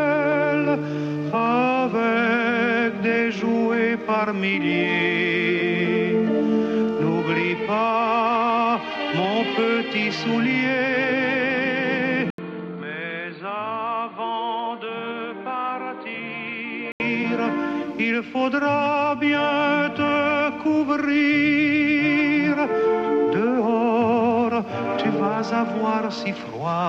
avec des jouets par milliers. N'oublie pas mon petit soulier, mais avant de partir, il faudra bien te couvrir avoir si froid.